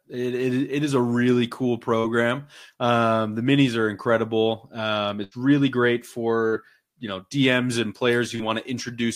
It, it, it is a really cool program. Um, the minis are incredible. Um, it's really great for you know DMs and players who want to introduce